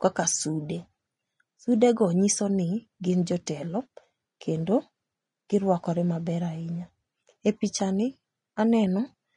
kaka sude. Sudego nyisoni gin jotelo kendo girwakore maber ainya.E pichani aneno